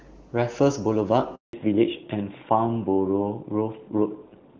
Raffles Boulevard East Village and Farnborough Road